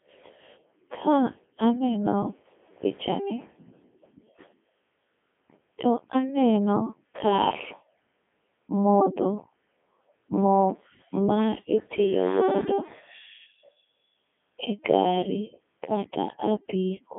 Ka aneno pichani, to aneno kar modho mo ma itiyo godo e gari kata apiko.